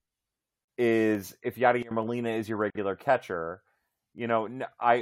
is if Yadier Molina is your regular catcher. You know, I